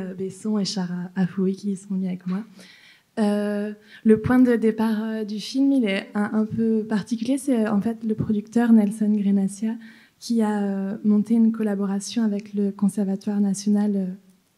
euh, Besson et Chara Afoui qui sont liées avec moi. Euh, le point de départ du film, il est un, peu particulier. C'est en fait le producteur Nelson Grenacia qui a monté une collaboration avec le Conservatoire national